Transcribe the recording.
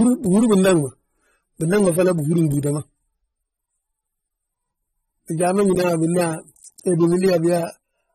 bihúri bindaŋ ma. Bindaŋ ma fana bihúri gbúuta ma. Bijaa ma ngina yaa mo bina yaa, he bimindi yaa, biyaa